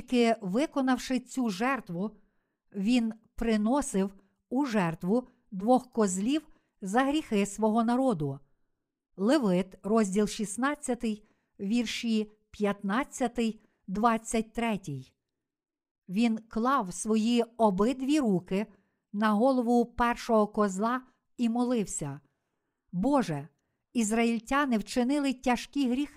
Тільки виконавши цю жертву, він приносив у жертву двох козлів за гріхи свого народу. Левит, розділ 16, вірші 15 23. Він клав свої обидві руки на голову першого козла і молився. Боже, ізраїльтяни вчинили тяжкі гріхи